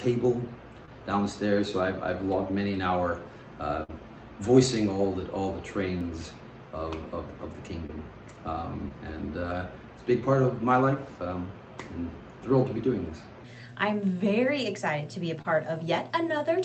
table downstairs. So I've, I've logged many an hour uh, voicing all the all the trains of, of, of the kingdom, um, and uh, it's a big part of my life. Um, and thrilled to be doing this. I'm very excited to be a part of yet another